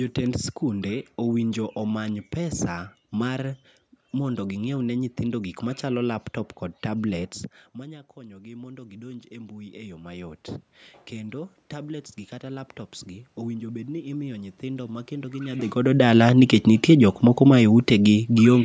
Jotend skunde owinjo omany pesa mar, mondo ging'iew ne nyithindo gik machalo laptop kod tablets, manyakonyo gi mondo gidonj e mbui eyo mayot. Kendo, tablets gi kata laptops gi, owinjo bedni imiyo nyithindo makendo ginyadhi godo dala nikech nitie jok moko ma e utegi gionge